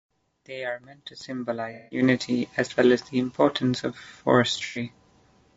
They are meant to symbolize unity as well as the importance of forestry.